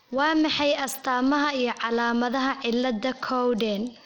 Waa maxay astamaha iyo calaamadaha cilada Cowden